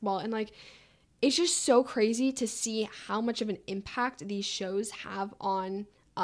And like, it's just so crazy to see how much of an impact these shows have on